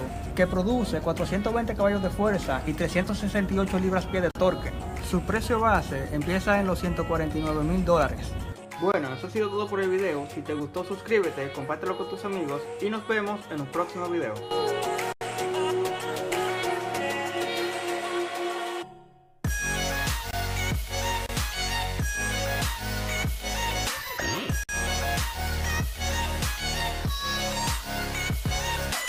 que produce 420 caballos de fuerza y 368 libras-pie de torque. Su precio base empieza en los 149 mil dólares. Bueno, eso ha sido todo por el video. Si te gustó suscríbete, compártelo con tus amigos y nos vemos en un próximo video.